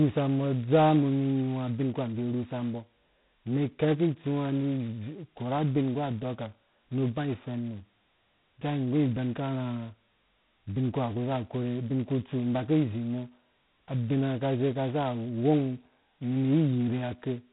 rusa mbɔ dzam nyũwá binkuwa ki rusa mbɔ nĩ kɛki tsũwã nĩ korha bin ngu adɔka nũ bã ifɛm num saki gũ ibɛn akarhãrhã bin kawu ku saku korhe binkutsu mĩ mbaki zĩ mɔ bingãka se kasa ghɔng mĩ zĩ nĩ yirhuwe binhuwe